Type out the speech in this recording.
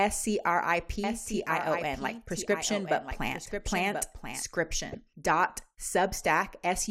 S C R I P T I O N, like prescription, but plant, plantscription.substack, S